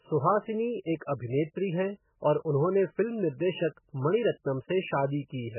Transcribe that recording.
सुहासिनी एक अभिनेत्री हैं और उन्होंने फ़िल्म निर्देशक मणिरत्नम से शादी की